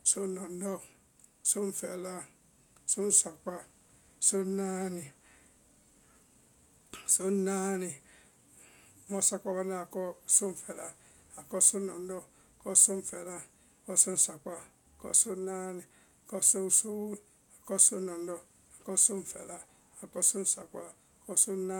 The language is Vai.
soŋlɔndɔ, soŋfɛla, soŋsakpá, soŋnáani, soŋnáani. mɔsakpábande akɔ soŋfɛla, akɔ soŋsakpá, akɔ soŋnáani, akɔ soŋsoolu, akɔ soŋlɔndɔ, akɔ soŋfɛla, akɔ soŋsakpá. akɔ soŋnáani.